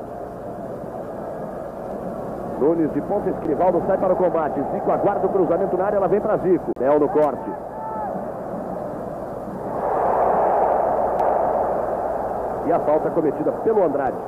Nunes de ponta esquerda. Perivaldo sai para o combate. Zico aguarda o cruzamento na área. Ela vem para Zico. Bel no corte. E a falta cometida pelo Andrade.